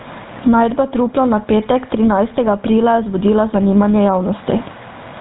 Najdba trupla na petek trinajstega aprila je vzbudila zanimanje javnosti.